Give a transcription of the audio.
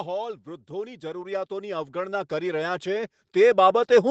hall વૃદ્ધોની જરૂરિયાતોની અવગણના કરી રહ્યાં છે, તે બાબતે હું